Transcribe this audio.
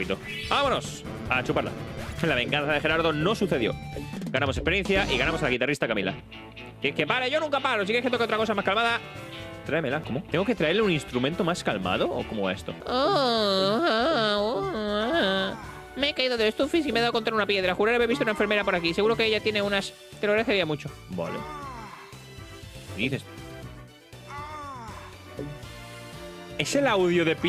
poquito. ¡Vámonos! A chuparla. La venganza de Gerardo no sucedió. Ganamos experiencia y ganamos a la guitarrista Camila. Que, que yo nunca paro. Si quieres que toque otra cosa más calmada, tráemela. ¿Cómo? ¿Tengo que traerle un instrumento más calmado o cómo va esto? Oh, oh, oh. Me he caído del estufis y me he dado contra una piedra. Juré he visto una enfermera por aquí. Seguro que ella tiene unas... Te lo agradecería mucho. Vale. ¿Qué dices? ¿Es el audio de